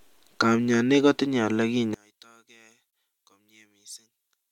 Kamnyanik kotinye olekinyaitake komnyie missing